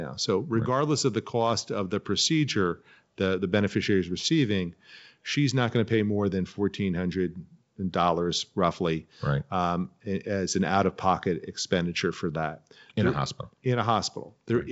now. So, regardless right. of the cost of the procedure the, the beneficiary is receiving, she's not going to pay more than $1,400 dollars roughly, right? Um, as an out-of-pocket expenditure for that in there, a hospital. In a hospital, there right.